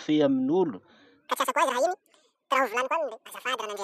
kafe aminolo ka tsy asako azy raha iny, ty raha ho volaniko aminy de azafady ranandria.